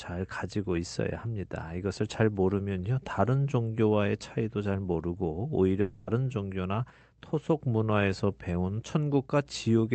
잘 가지고 있어야 합니다. 이것을 잘 모르면요. 다른 종교와의 차이도 잘 모르고 오히려 다른 종교나 토속 문화에서 배운 천국과 지옥에